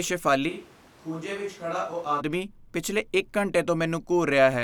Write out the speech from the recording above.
ਸ਼ੇਫਾਲੀ, ਖੂੰਜੇ ਵਿੱਚ ਖੜ੍ਹਾ ਉਹ ਆਦਮੀ ਪਿਛਲੇ ਇੱਕ ਘੰਟੇ ਤੋਂ ਮੈਨੂੰ ਘੂਰ ਰਿਹਾ ਹੈ।